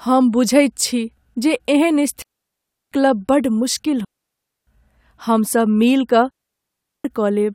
हम बुझैत छी जे एहन स्थितिसँ निकलब बड़ मुश्किल हम सब मिल कऽ कऽ लेब।